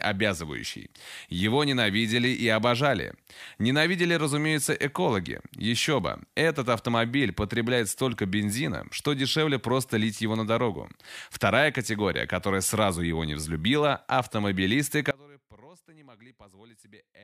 обязывающий. Его ненавидели и обожали. Ненавидели, разумеется, экологи. Еще бы, этот автомобиль потребляет столько бензина, что дешевле просто лить его на дорогу. Вторая категория, которая сразу его не взлюбила, автомобилисты,